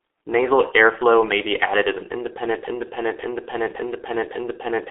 Nasal airflow may be added as an independent